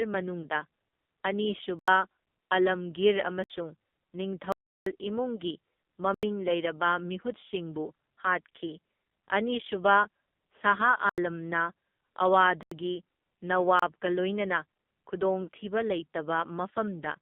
ꯃꯅꯨꯡꯗ ꯑꯅꯤꯁꯨꯕ ꯑꯥꯂꯝꯒꯤꯔ ꯑꯃꯁꯨꯡ ꯅꯤꯡꯊꯧꯔꯦꯜ ꯏꯃꯨꯡꯒꯤ ꯃꯃꯤꯡ ꯂꯩꯔꯕ ꯃꯤꯍꯨꯠꯁꯤꯡꯕꯨ ꯍꯥꯠꯈꯤ, ꯑꯅꯤꯁꯨꯕ ꯁꯥꯍ ꯑꯥꯂꯝꯅ ꯑꯋꯙꯒꯤ ꯅꯋꯥꯕꯒ ꯂꯣꯏꯅꯅ ꯈꯨꯗꯣꯡꯊꯤꯕ ꯂꯩꯇꯕ ꯃꯐꯝꯗ